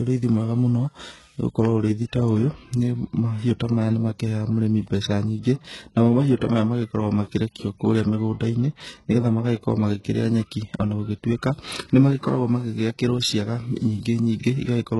ũrĩithi mwega mũno, nĩgũkorwo ũrĩithi ta ũyũ, mahiũ ta maya nĩ makĩheaga mũrĩmi mbeca nyingĩ. Namo mahiũ ta maya magĩkoragwo makĩrekio kũrĩa mĩgũnda-inĩ nĩgetha magagĩkorwo magĩkĩrĩa nyeki ona gũgĩgĩtuĩka, nĩ magĩakagĩrwo ciaga nyingĩ nyingĩ igagĩgĩkorwo